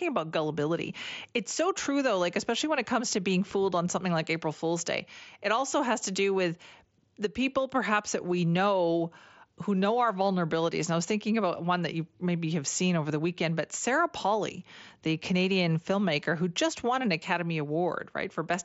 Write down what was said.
about gullibility. It's so true, though, like, especially when it comes to being fooled on something like April Fool's Day. It also has to do with the people perhaps that we know who know our vulnerabilities. And I was thinking about one that you maybe have seen over the weekend, but Sarah Polley, the Canadian filmmaker who just won an Academy Award, right, for Best